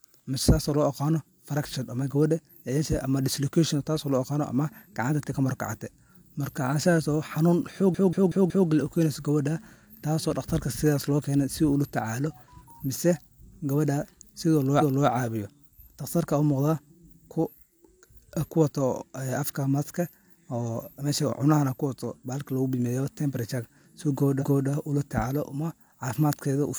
mise saso lo aqano fractured ama dislocation taso lo aqano iney gacanta kamur kacate . Marka arin sidhaso oo gabada xanun xog leh u keneso sas o daktarka lo kene si ula tacalo mise gabada sidaa lo cawiyo daktarka aya u muqda ku kuwato afka maska oo cunahana kuwata bahalka lagu bimeyo temperatureda si u gabada ula tacala ama cafimadkeda u